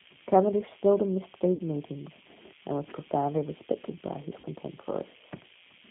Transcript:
Cavendish seldom missed these meetings, and was profoundly respected by his contemporaries.